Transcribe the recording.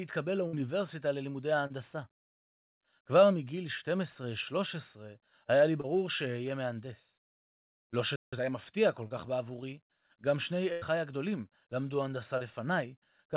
להתקבל לאוניברסיטה ללימודי ההנדסה. כבר מגיל 12-13 היה לי ברור שאהיה מהנדס. לא שזה היה מפתיע כל כך בעבורי, גם שני אחיי הגדולים למדו הנדסה לפניי,